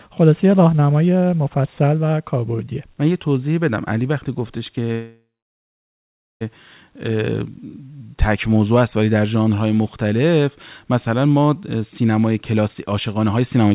خلاصی راهنمای مفصل و کاربردیه من یه توضیح بدم علی وقتی گفتش که تک موضوع است ولی در ژانرهای مختلف مثلا ما سینمای کلاسی عاشقانه های سینمای